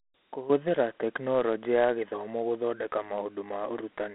Kũhũthĩra Teknoroji ya Gĩthomo gũthondeka maũndũ ma ũrutani.